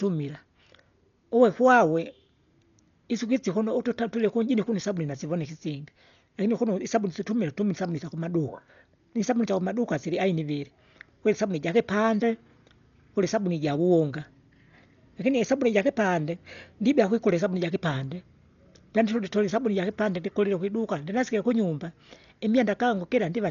situtumila, uwe kwawe isukisi kuno ututa tulikunjini kuno isabuni nasivonike isingi. Lakini kuno isabuni situmila utumila isyakumaduka, nisabuni syakumaduka sili aina iviri, kuli sabuni jakipande, kulisabuni jawunga, lakini isabuni ijakipande ndibea kwikula isabuni jakipande, pyandituditola isabuni jakipande ndikolile kwiduka, ndinasike kunymba, imwenda gangu gila ndiva